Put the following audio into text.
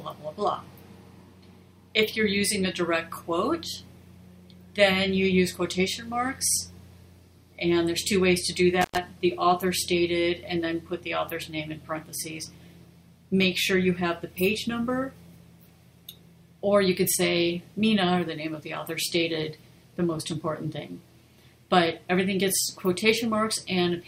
blah, blah, blah. If you're using a direct quote, then you use quotation marks. And there's two ways to do that. The author stated, and then put the author's name in parentheses. Make sure you have the page number, or you could say Mina or the name of the author stated the most important thing. But everything gets quotation marks and a